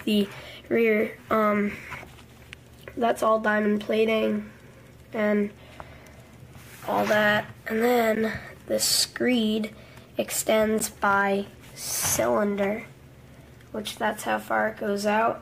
the rear, um, that's all diamond plating and all that. And then the screed extends by cylinder, which that's how far it goes out,